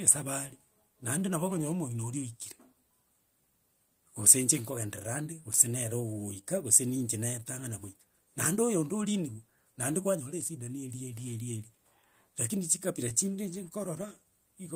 esabari, naende nabo okonyora omong'ina oria oikire, gose inche nkogendererande gose nere ogoika, gose ninche naetang'ana goika, naende oyonde oriniwa, naende kwanyora esida na eria, eria, eria, rakini chikabira chinde inche nkorora, igo